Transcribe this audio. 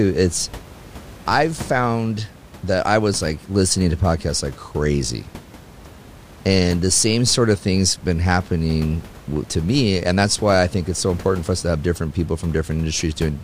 It's I've found that I was like listening to podcasts like crazy, and the same sort of things been happening to me and that's why i think it's so important for us to have different people from different industries doing